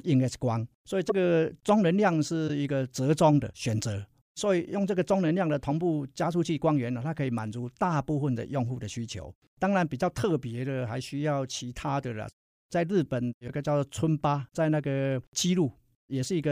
硬 X 光。所以这个中能量是一个折中的选择。所以用这个中能量的同步加速器光源呢，它可以满足大部分的用户的需求。当然，比较特别的还需要其他的了。在日本有个叫做村巴，在那个基路，也是一